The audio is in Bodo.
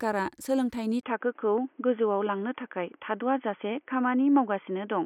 सोरखारआ सोलोंथाइनि थाखोखौ गोजौआव लांनो थाखाय थाद'आजासे खामानि मावगासिनो दं।